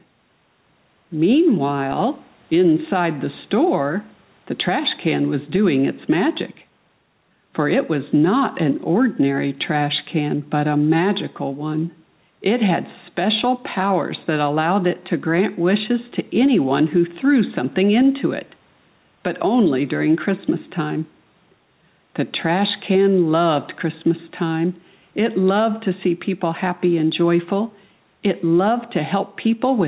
Meanwhile, inside the store, the trash can was doing its magic for it was not an ordinary trash can, but a magical one. It had special powers that allowed it to grant wishes to anyone who threw something into it, but only during Christmas time. The trash can loved Christmas time. It loved to see people happy and joyful. It loved to help people with